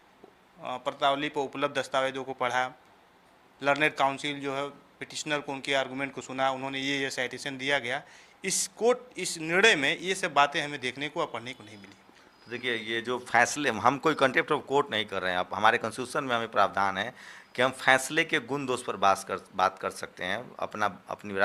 प्रतावली पर उपलब्ध दस्तावेजों को पढ़ा लर्नेड काउंसिल जो है पिटिशनर को उनके आर्गूमेंट को सुना उन्होंने ये ये साइटेशन दिया गया इस कोर्ट इस निर्णय में ये सब बातें हमें देखने को और पढ़ने को नहीं मिली तो देखिए ये जो फैसले हम कोई कंटेप्ट ऑफ कोर्ट नहीं कर रहे हैं आप हमारे कॉन्स्टिट्यूशन में हमें प्रावधान है कि हम फैसले के गुण दोष पर बात कर बात कर सकते हैं अपना अपनी